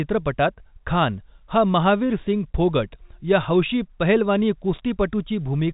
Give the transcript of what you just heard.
चित्रपटात खान हा महावीर सिंग फोगट या हौशी पहेलवानी कुस्तीपटूची भूमिका